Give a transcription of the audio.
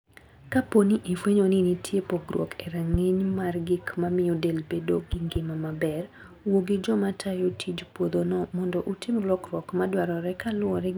Kapo ni ifwenyo ni nitie pogruok e rang'iny mar gik mamiyo del bedo gi ngima maber, wuo gi joma tayo tij puodhono mondo utim lokruok ma dwarore kaluwore